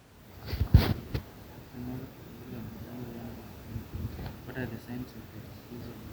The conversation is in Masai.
kanyio irbulabul le moyian oloipirnyiny